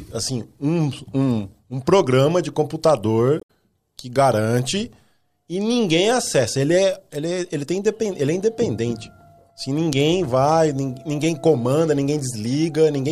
assim, um, um, um programa de computador que garante e ninguém acessa? Ele é, ele é, ele tem independ, ele é independente. se ninguém vai, ninguém comanda, ninguém desliga, ninguém